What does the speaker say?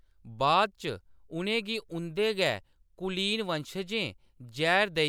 बाद इच उʼनें गी उंʼदे गै कुलीन वंशजें जैह्‌र देई